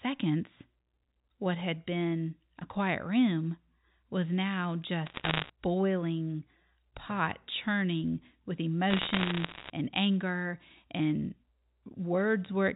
seconds what had been a quiet room was now just a boiling pot churning with emotions and anger and words were